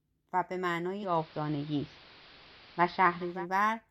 و به معنای جاودانگی است و شهریور